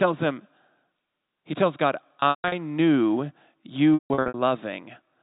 tells him, he tells God, I knew you were loving